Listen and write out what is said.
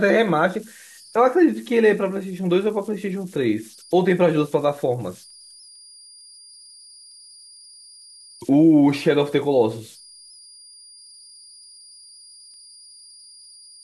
até remaster. Eu acredito que ele é pra PlayStation 2 ou pra PlayStation 3. Ou tem para as duas plataformas. O Shadow of the Colossus.